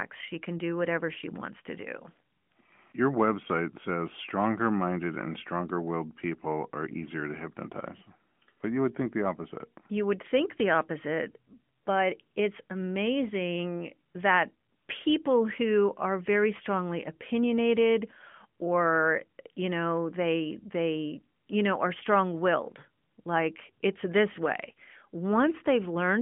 She can do whatever she wants to do. Your website says stronger minded and stronger willed people are easier to hypnotize. But you would think the opposite. You would think the opposite, but it's amazing that people who are very strongly opinionated or you know they they you know are strong-willed like it's this way once they've learned